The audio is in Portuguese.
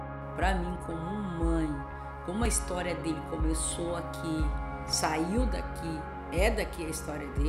Para mim, como mãe, como a história dele começou aqui, saiu daqui, é daqui a história